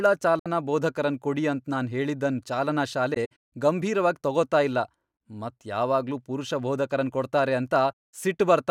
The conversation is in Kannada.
ಚಾಲನಾ ಬೋಧಕರನ್ ಕೊಡಿ ಅಂತ್ ನಾನ್ ಹೇಳಿದನ್ ಚಾಲನಾ ಶಾಲೆ ಗಂಭೀರವಾಗಿ ತಗೋತಾ ಇಲ್ಲ ಮತ್ ಯಾವಾಗ್ಲೂ ಪುರುಷ ಬೋಧಕರನ್ ಕೊಡ್ತಾರೆ ಅಂತ ಸಿಟ್ ಬರ್ತಾ